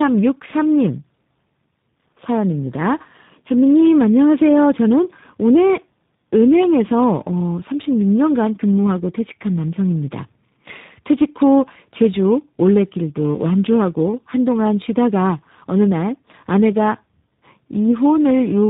2363님 사연입니다. 현미님 안녕하세요. 저는 운해, 은행에서 어, 36년간 근무하고 퇴직한 남성입니다. 퇴직 후 제주 올레길도 완주하고 한동안 쉬다가 어느 날 아내가 이혼을